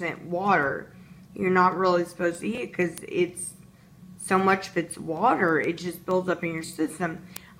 water. You're not really supposed to eat it because it's so much of it's water, it just builds up in your system.